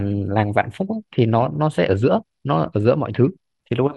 làng Vạn Phúc ấy, thì nó nó sẽ ở giữa, nó ở giữa mọi thứ. Thì lúc đó